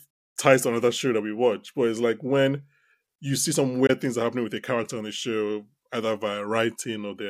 ties to another show that we watch, but it's like when you see some weird things are happening with a character on the show, either via writing or their